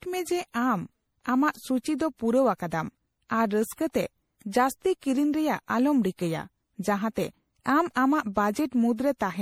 ᱢᱮ ᱡᱮ ᱟᱢ ᱟᱢᱟᱜ ᱥᱩᱪᱤ ᱫᱚ ᱯᱩᱨᱟᱹᱣ ᱟᱠᱟᱫᱟᱢ ᱟᱨ ᱨᱟᱹᱥᱠᱟᱹᱛᱮ ᱡᱟᱹᱥᱛᱤ ᱠᱤᱨᱤᱧ ᱨᱮᱭᱟᱜ ᱟᱞᱚᱢ ᱨᱤᱠᱟᱹᱭᱼᱟ, ᱡᱟᱸᱦᱟᱛᱮ ᱟᱢ ᱟᱢᱟᱜ ᱵᱟᱡᱮᱴ ᱢᱩᱫᱨᱮ ᱛᱟᱦᱮᱸᱱ